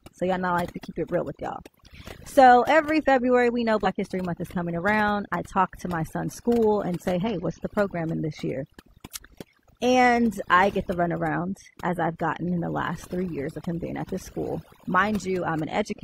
so y'all know I like to keep it real with y'all. So every February, we know Black History Month is coming around. I talk to my son's school and say, hey, what's the program in this year? And I get the runaround as I've gotten in the last three years of him being at this school. Mind you, I'm an